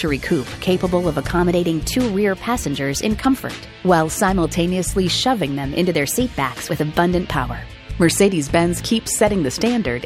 coupe capable of accommodating two rear passengers in comfort while simultaneously shoving them into their seatbacks with abundant power. Mercedes Benz keeps setting the standard